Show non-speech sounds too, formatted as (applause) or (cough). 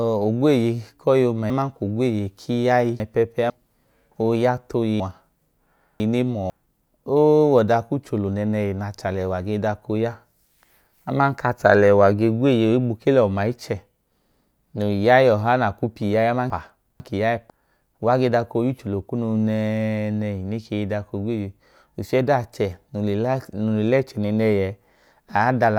Ọọ ogwẹẹ kọyi oma ẹpẹpẹ aman ko gweeye kihai ooyat’oyei ne muọa oowọda k’uchulo nẹnẹhi n’achalẹwa ge dọkoya aman k’achalẹwa ge gweeye ohigbu ke lọ ma ichẹ noi hai ọha n’akwu pii hai aman ki hai epa, uwa ge dọko yuuchulo kunu nẹnẹhi ne kei da ko gweeye ofiedu achẹ nun le (hesitation) nun le tẹẹchẹ nẹnẹhi ẹẹ. Aadalọ